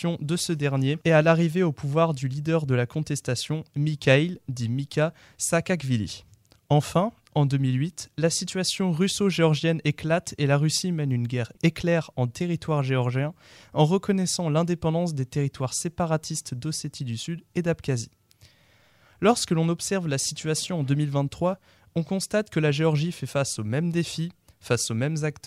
de ce dernier et à l'arrivée au pouvoir du leader de la contestation, Mikhail, dit Mika Sakakvili. Enfin, en 2008, la situation russo-géorgienne éclate et la Russie mène une guerre éclair en territoire géorgien en reconnaissant l'indépendance des territoires séparatistes d'Ossétie du Sud et d'Abkhazie. Lorsque l'on observe la situation en 2023, on constate que la Géorgie fait face aux mêmes défis, face aux mêmes